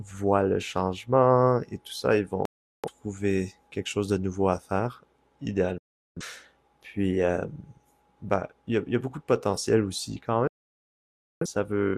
voient le changement et tout ça, ils vont trouver quelque chose de nouveau à faire, idéalement. Puis, euh, Bah, il y a, il y a beaucoup de potentiel aussi, quand ça veut.